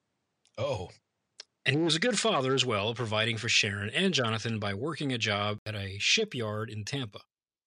Oh. And he was a good father as well, providing for Sharon and Jonathan by working a job at a shipyard in Tampa.